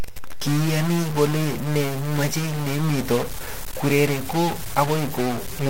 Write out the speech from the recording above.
kiiyani kole ne mechei ne mito kurere ko agoi ko